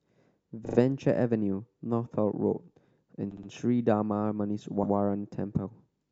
Venture Avenue Northolt Road and Sri Darma Muneeswaran Temple